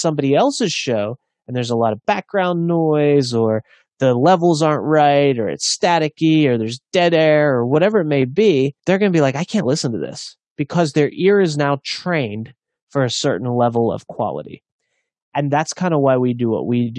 somebody else's show and there's a lot of background noise or the levels aren't right or it's staticky or there's dead air or whatever it may be, they're going to be like, I can't listen to this because their ear is now trained for a certain level of quality. And that's kind of why we do what we do